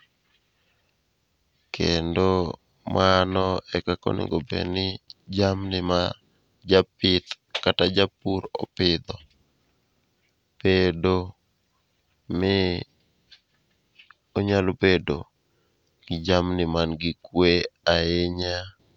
Kendo mano e kaka onego obed ni jamni ma japith kata japur opidho bedo mi onyalo bedo gi kwee ahinya